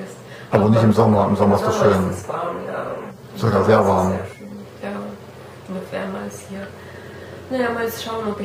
ist. Aber, Aber nicht im Sommer, im Sommer, ist das schön. Ist es warm, ja. Sogar sehr warm. Sehr schön. Ja, noch wärmer als hier. Naja, mal schauen, ob